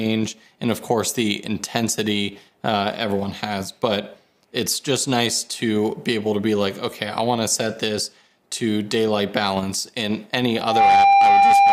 change. And of course the intensity uh, everyone has, but it's just nice to be able to be like, okay, I wanna set this to daylight balance in any other app. I would just have